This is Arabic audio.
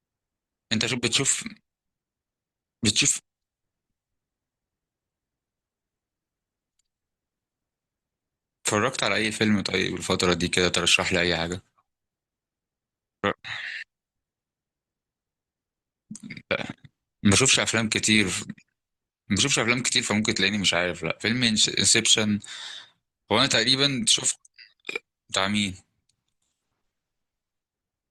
انت شوف بتشوف بتشوف اتفرجت على اي فيلم طيب الفترة دي كده ترشح لي اي حاجة ما بشوفش افلام كتير ما بشوفش افلام كتير فممكن تلاقيني مش عارف لا فيلم انسبشن هو انا تقريبا شفت بتاع مين